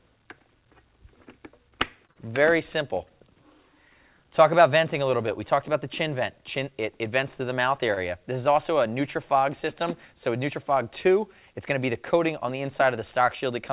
Very simple. Talk about venting a little bit. We talked about the chin vent. Chin, it, it vents through the mouth area. This is also a Nutrafog system. So with Nutrafog 2, it's going to be the coating on the inside of the stock shield that comes